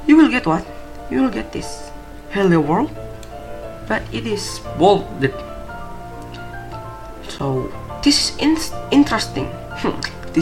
You will get what? You will get this. Hello world, but it is bolded. So this is in interesting.